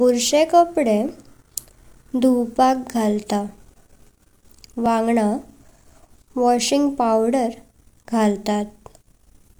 बुरशे कपडे धुवपाक घळता वंगडा वॉशिंग पाउडर घळतात